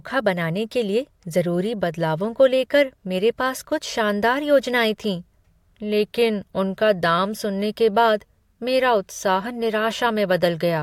बनाने के लिए जरूरी बदलावों को लेकर मेरे पास कुछ शानदार योजनाएँ थीं, लेकिन उनका दाम सुनने के बाद मेरा उत्साह निराशा में बदल गया।